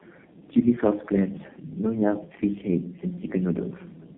Chilli Sauce Clams Nonya Fish Head and Chicken Noodles